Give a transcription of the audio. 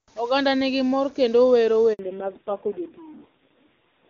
Oganda ni gi mor kendo gi wero wende mag pako jtugo